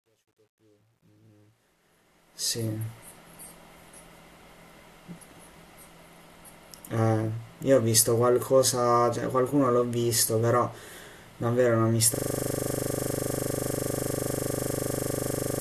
piaciuto più. Mm, sì, Eh, io ho visto qualcosa, cioè, qualcuno l'ho visto, però... Davvero non mi stavano